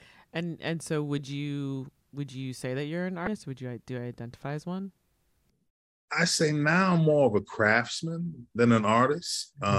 and and so would you would you say that you're an artist would you do I identify as one i say now i'm more of a craftsman than an artist